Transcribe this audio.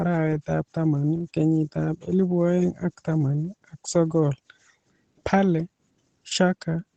arawetab taman, kenyitab elebu oeng ak taman ak sokol:Bale, Xhaka,